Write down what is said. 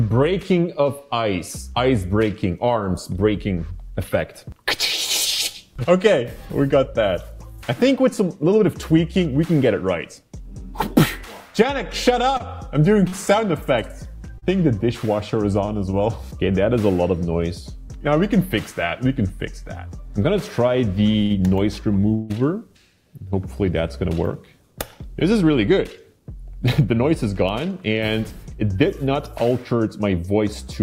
breaking of ice, ice breaking, arms breaking effect. Okay, we got that. I think with some little bit of tweaking, we can get it right. Janek, shut up! I'm doing sound effects. I think the dishwasher is on as well. Okay, that is a lot of noise. Now we can fix that. We can fix that. I'm gonna try the noise remover. Hopefully that's gonna work. This is really good. the noise is gone and it did not alter my voice too